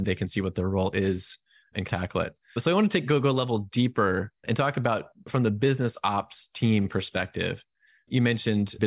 they can see what their role is and tackle it. So I want to take go go level deeper and talk about from the business ops team perspective. You mentioned